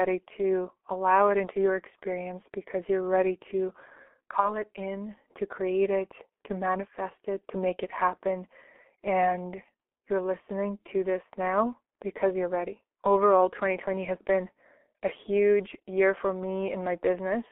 ready to allow it into your experience, because you're ready to call it in, to create it, to manifest it, to make it happen. And you're listening to this now because you're ready. Overall, 2020 has been a huge year for me in my business